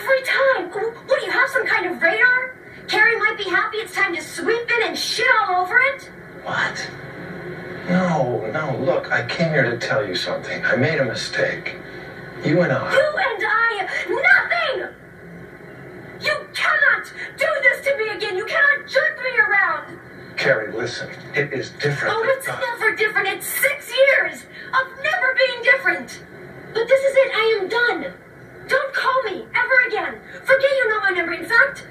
Every time. What, do you have some kind of radar? Carrie might be happy it's time to sweep in and shit all over it? What? No, no, look, I came here to tell you something. I made a mistake. You and I. You and I! Nothing! You cannot do this to me again! You cannot jerk me around! Carrie, listen. It is different. Oh,